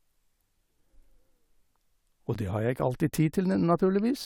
Og det har jeg ikke alltid tid til, ne naturligvis.